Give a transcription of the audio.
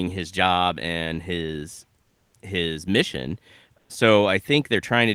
his job and his his mission. So I think they're trying to